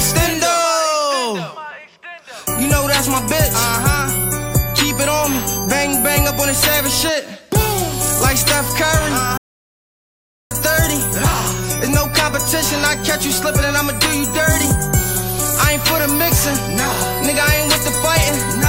extender. You know that's my bitch. Uh huh. Keep it on me. Bang bang up on the savage shit. Boom. Like Steph Curry. Uh huh. 30. It's ah. no competition. I catch you slipping and I'ma do you dirty. I ain't for the mixing. Nah. Nigga, I ain't with the fighting.